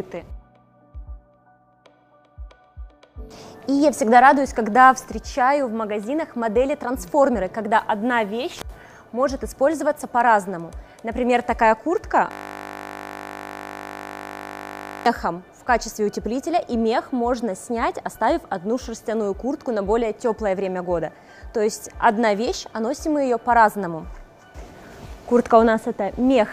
И я всегда радуюсь, когда встречаю в магазинах модели-трансформеры, когда одна вещь может использоваться по-разному. Например, такая куртка, мехом в качестве утеплителя, и мех можно снять, оставив одну шерстяную куртку на более теплое время года. То есть одна вещь, а носим мы ее по-разному. Куртка у нас это мех